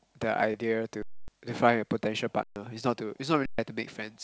the idea to to find a potential partner is not to is not really like to make friends